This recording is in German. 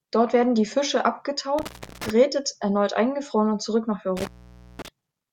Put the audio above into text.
Dort werden die Fische abgetaut, entgrätet, erneut eingefroren und zurück nach Europa